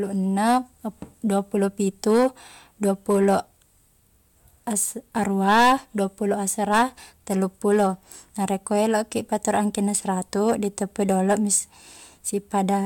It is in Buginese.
enneng duappulo pitu duappulo ase- arua duappulo asera telluppulo narekko eloqkiq patterru i angkenna seratuq ditteppui doloq sippada